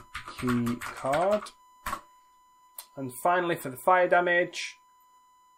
key card. And finally for the fire damage,